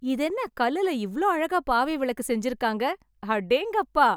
இதென்ன கல்லுல இவ்ளோ அழகா பாவை விளக்கு செஞ்சுருக்காங்க.. அடேங்கப்பா!